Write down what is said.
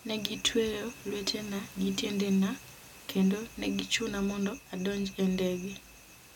negitweyo lwetena gi tiendena kendo negichuna mondo adonj e ndege